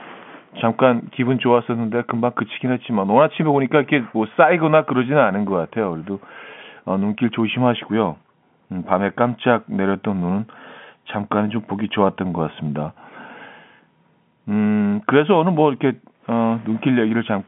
잠깐 기분 좋았었는데 금방 그치긴 했지만 오늘 아침에 보니까 이렇게 뭐 쌓이거나 그러지는 않은 것 같아요. 그래도 어, 눈길 조심하시고요. 음, 밤에 깜짝 내렸던 눈은 잠깐은 좀 보기 좋았던 것 같습니다. 음, 그래서 오늘 뭐 이렇게 어, 눈길 얘기를 잠깐